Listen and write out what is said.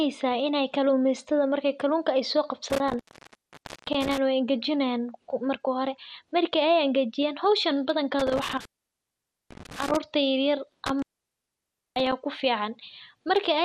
cawisa in ee kalumesatadha kalunka marki ee so ibsadan wey angajinayan hoshan badi carurta yar yar